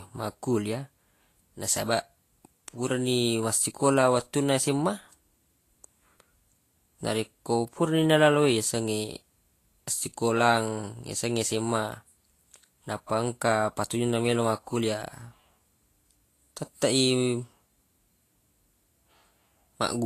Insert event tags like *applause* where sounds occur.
makkulia nasabaq purani massikola wettunna SMA narekko purani nalaloi essengngi assikolang yasengnge SMA nappa engka pattujunna melo makkulia tetteq i *noise* magguna.